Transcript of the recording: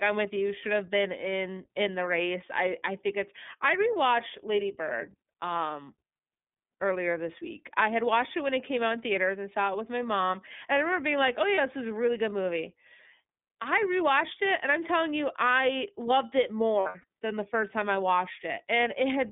I'm with you, should have been in in the race. I I think it's I rewatched Lady Bird um earlier this week. I had watched it when it came out in theaters. I saw it with my mom, and I remember being like, "Oh yeah, this is a really good movie." I rewatched it, and I'm telling you, I loved it more than the first time I watched it. And it had